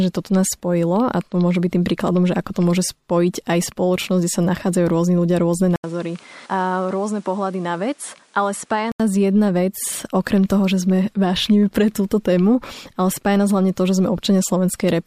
že toto nás spojilo a to môže byť tým príkladom, že ako to môže spojiť aj spoločnosť, kde sa nachádzajú rôzni ľudia, rôzne názory a rôzne pohľady na vec, ale spája nás jedna vec, okrem toho, že sme vášnimi pre túto tému, ale Spája nás hlavne to, že sme občania Slovenskej